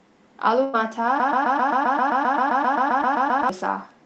Alu Matar Dosa